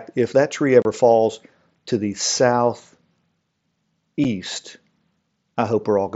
if that tree ever falls to the southeast, I hope we're all